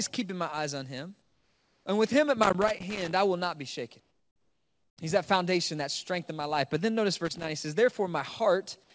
keeping my eyes on Him. And with Him at my right hand, I will not be shaken. He's that foundation, that strength in my life. But then notice verse 9. He says, Therefore, my heart